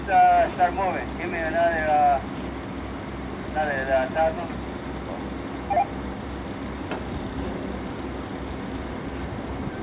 start moving. Give me another uh, Dale, dale,